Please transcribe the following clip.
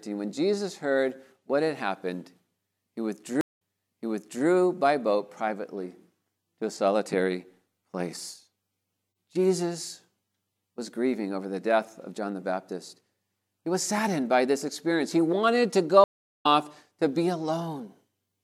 when Jesus heard what had happened, he withdrew by boat privately to a solitary place. Jesus was grieving over the death of John the Baptist. He was saddened by this experience. He wanted to go off to be alone.